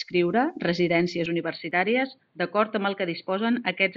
adscriure residències universitàries d'acord amb el que disposen aquests